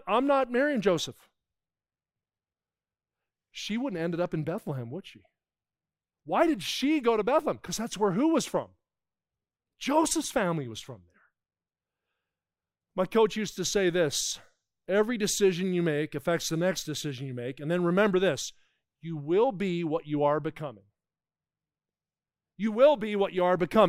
I'm not marrying Joseph"? She wouldn't ended up in Bethlehem, would she? Why did she go to Bethlehem? Because that's where who was from. Joseph's family was from there. My coach used to say this every decision you make affects the next decision you make. And then remember this you will be what you are becoming. You will be what you are becoming.